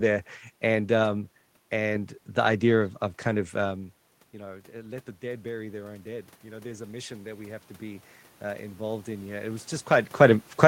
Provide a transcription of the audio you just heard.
there. And um and the idea of of kind of um you know let the dead bury their own dead you know there's a mission that we have to be uh, involved in Yeah, it was just quite quite quite amazing